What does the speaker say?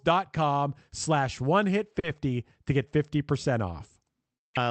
slash one hit 50 to get 50% off. Uh,